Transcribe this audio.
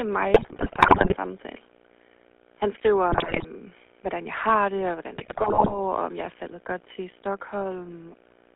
mig, der starter en samtale. Han skriver, øh, hvordan jeg har det, og hvordan det går, og om jeg er faldet godt til Stockholm.